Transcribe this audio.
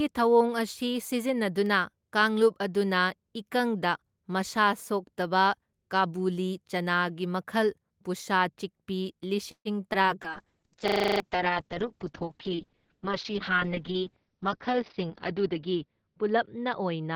ꯊꯧꯑꯣꯡ ꯑꯁꯤ ꯁꯤꯖꯤꯟꯅꯗꯨꯅ ꯀꯥꯡꯂꯨꯞ ꯑꯗꯨꯅ ꯏꯀꯪꯗ ꯃꯁꯥ ꯁꯣꯛꯇꯕ ꯀꯥꯕꯨꯂꯤ ꯆꯅꯥꯒꯤ ꯃꯈꯜ ꯄꯨꯁꯥ ꯆꯤꯛꯄꯤ ꯂꯤꯁꯤꯡ ꯇꯔꯥꯒ ꯆꯅꯤꯇꯔꯥꯇꯔꯨꯛ ꯄꯨꯊꯣꯛꯈꯤ, ꯃꯁꯤ ꯍꯥꯟꯅꯒꯤ ꯃꯈꯜꯁꯤꯡ ꯑꯗꯨꯗꯒꯤ ꯄꯨꯂꯞꯅ ꯑꯣꯏꯅ